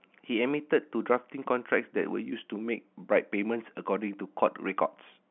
he admitted to drafting contracts that were used to make bribe payments according to court records